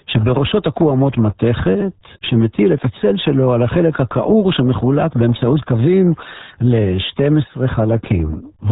שבראשו תקוע מוט מתכת, שמטיל את הצל שלו על החלק הכעור שמחולק באמצעות קווים ל-12 חלקים.